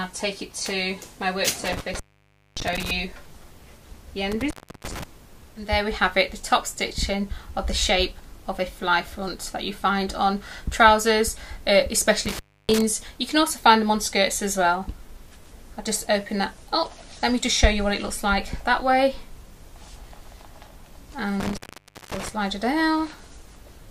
I'll take it to my work surface you the end And there we have it, the top stitching of the shape of a fly front that you find on trousers, uh, especially jeans. You can also find them on skirts as well. I'll just open that up. Let me just show you what it looks like that way. And slider down.